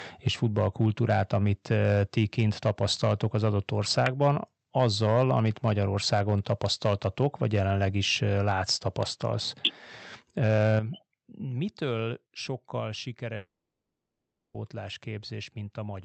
és futballkultúrát, amit ti kint tapasztaltok az adott országban, azzal, amit Magyarországon tapasztaltatok, vagy jelenleg is látsz, tapasztalsz. Mitől sokkal sikeresebb utánpótlás képzés, mint a